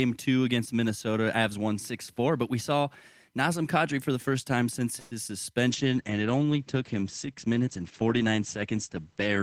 two against Minnesota, Avs won 6 4, but we saw Nazem Kadri for the first time since his suspension, and it only took him six minutes and 49 seconds to bury